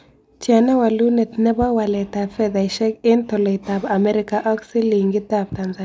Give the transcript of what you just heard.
Tyana karogunet ne po waletap fedhaisiek eng' tolaitap amerika ak silingitap tanzania